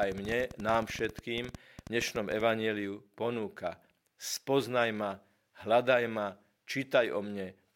mne, nám všetkým v dnešnom evaníliu ponúka. Spoznaj ma, hľadaj ma, čítaj o mne,